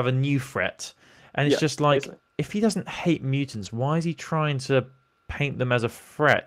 a new threat and it's yeah, just like if he doesn't hate mutants why is he trying to paint them as a threat